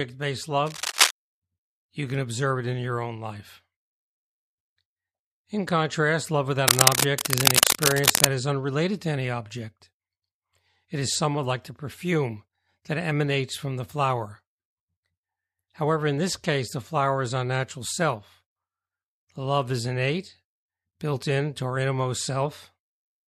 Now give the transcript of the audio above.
based love. You can observe it in your own life. In contrast, love without an object is an experience that is unrelated to any object. It is somewhat like the perfume that emanates from the flower. However, in this case, the flower is our natural self. The love is innate, built into our innermost self.